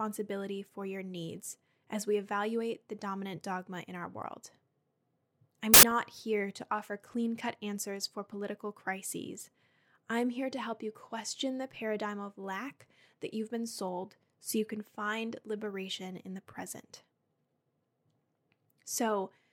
responsibility for your needs as we evaluate the dominant dogma in our world. I'm not here to offer clean cut answers for political crises. I'm here to help you question the paradigm of lack that you've been sold so you can find liberation in the present. So,